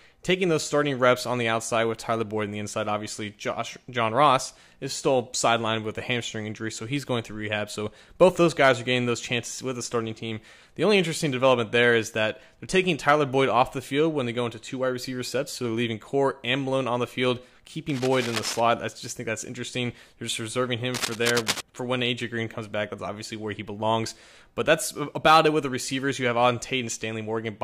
taking those starting reps on the outside with Tyler Boyd on the inside. Obviously, Josh John Ross is still sidelined with a hamstring injury, so he's going through rehab. So both those guys are getting those chances with the starting team. The only interesting development there is that they're taking Tyler Boyd off the field when they go into two wide receiver sets, so they're leaving Core and Malone on the field keeping Boyd in the slot. I just think that's interesting. They're just reserving him for there for when AJ Green comes back. That's obviously where he belongs. But that's about it with the receivers. You have Auden Tate and Stanley Morgan